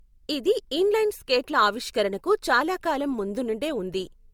ఇది ఇన్లైన్ స్కేట్ల ఆవిష్కరణకు చాలా కాలం ముందు నుండే ఉంది.